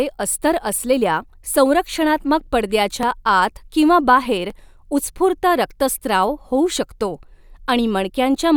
अस्तर असलेल्या संरक्षणात्मक पडद्याच्या आत किंवा बाहेर उत्स्फूर्त रक्तस्त्राव होऊ शकतो आणि मणक्यांच्या